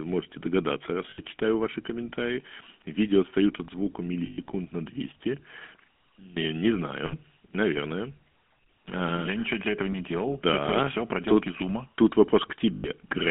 можете догадаться, раз читаю ваши комментарии. Видео отстают от звука миллисекунд на 200. Не, не знаю, наверное. А. Я ничего для этого не делал. Да. Это все проделки тут, зума. Тут вопрос к тебе.